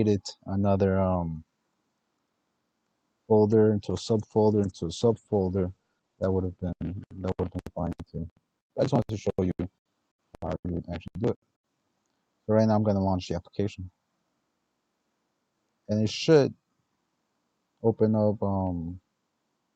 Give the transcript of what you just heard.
another um folder into a subfolder into a subfolder that would have been mm-hmm. that would have been fine too i just wanted to show you how you would actually do it so right now i'm going to launch the application and it should open up um,